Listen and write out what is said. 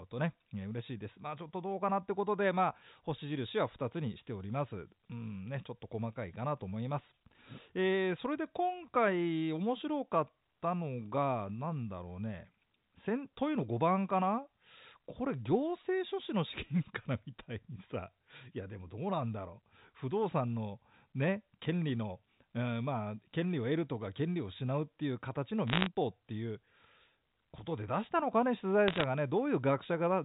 うとね、えー、嬉しいですまあちょっとどうかなってことでまあ星印は2つにしておりますうんねちょっと細かいかなと思います、えー、それで今回面白かったのが何だろうね問いの5番かなこれ行政書士の試験かなみたいにさいやでもどうなんだろう不動産のね権利の、まあ権利を得るとか権利を失うっていう形の民法っていうことで出したのかね出題者がねどういう学者が